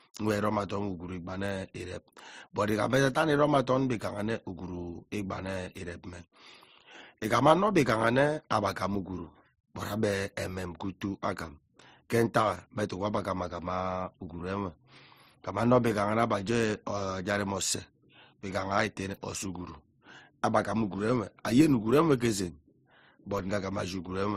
uwe iromadom we ugwumu ngee igbane irep me igham ano be ighane agham ugwmu but ebe ememgee utuu agham ke atakha mme eduk we ebe agham, aghama ugwum uwe igham ano ebe ighane ebe arem osee ighaha iteene osee ugwuru ugwumwe ayen ugwuruwe gee zeen but nghama ashi ugwura nwe